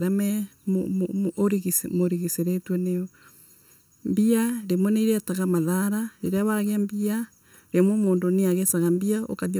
meme urigiciritue nio. Mbia rimwe niiretaga madhara. Riria wagia mbia rimwe mundu niagicaga